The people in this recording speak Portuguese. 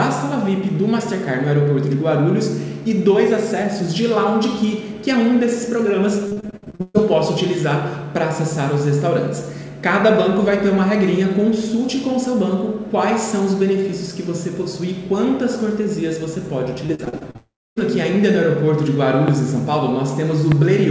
da sala VIP do Mastercard no aeroporto de Guarulhos e dois acessos de Lounge Key, que é um desses programas em que eu posso utilizar para acessar os restaurantes. Cada banco vai ter uma regrinha, consulte com o seu banco quais são os benefícios que você possui e quantas cortesias você pode utilizar. aqui ainda no aeroporto de Guarulhos, em São Paulo, nós temos o Blériot,